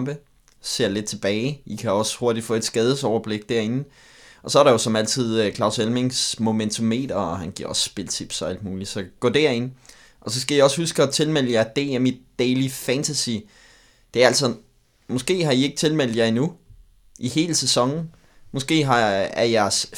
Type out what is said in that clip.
ser lidt tilbage. I kan også hurtigt få et skadesoverblik derinde. Og så er der jo som altid øh, Claus Helmings momentometer, og han giver også spiltips og alt muligt, så gå derind. Og så skal I også huske at tilmelde jer DM i Daily Fantasy. Det er altså, måske har I ikke tilmeldt jer endnu i hele sæsonen, Måske har er jeres